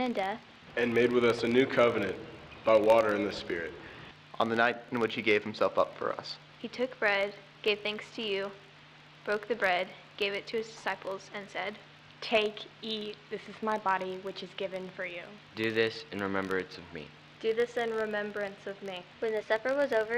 and death, and made with us a new covenant by water and the Spirit. On the night in which he gave himself up for us, he took bread, gave thanks to you, broke the bread, gave it to his disciples, and said, Take, eat, this is my body, which is given for you. Do this in remembrance of me. Do this in remembrance of me. When the supper was over,